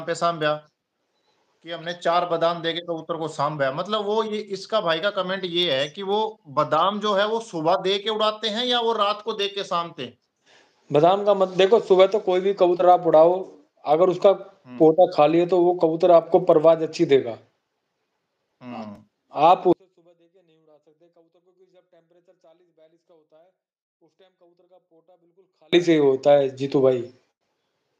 पे सांभ्या कि हमने चार बादाम देके कबूतर को सांभ्या मतलब वो ये इसका भाई का कमेंट ये है कि वो बादाम जो है वो सुबह दे के उड़ाते हैं या वो रात को दे के सामते हैं बादाम का मत देखो सुबह तो कोई भी कबूतर आप उड़ाओ अगर उसका हम्म। पोटा खाली है तो वो कबूतर आपको परवाज अच्छी देगा आप उसे सुबह देके नहीं उड़ा सकते कबूतर को क्योंकि जब टेम्परेचर चालीस बयालीस का होता है उस टाइम कबूतर का पोटा बिल्कुल खाली से होता है जीतू भाई